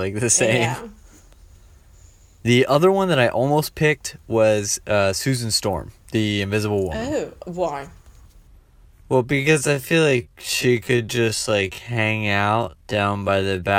like the same. Yeah. The other one that I almost picked was uh, Susan Storm, the Invisible Woman. Oh, why? Well, because I feel like she could just like hang out down by the